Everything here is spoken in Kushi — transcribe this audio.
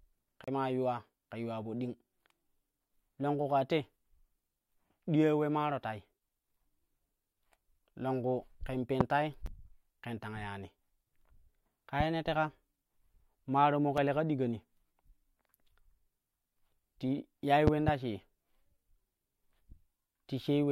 ƙe maa yuwa ƙe yuuwa po ding, longku ƙaa te diyai ale maaro tai langku ken pen tai ƙen tang yani ka ye ne teka, maaro mo ƙe leƙa digani ti yai ulen ta shii ti shi